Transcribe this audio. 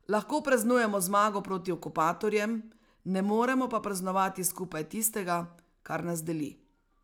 Lahko praznujemo zmago proti okupatorjem, ne moremo pa praznovati skupaj tistega, kar nas deli.